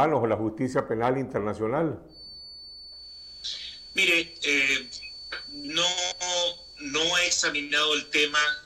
o la justicia penal internacional. Mire, eh, no, no he examinado el tema,